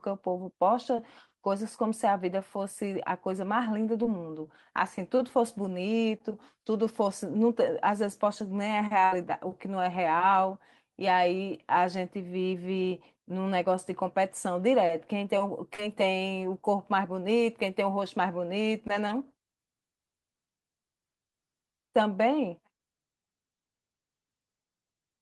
o povo posta coisas como se a vida fosse a coisa mais linda do mundo. Assim, tudo fosse bonito, tudo fosse. não te- às vezes posta nem a realidade, o que não é real. E aí a gente vive num negócio de competição direto. Quem tem, o- quem tem o corpo mais bonito, quem tem o rosto mais bonito, né? Não? Também.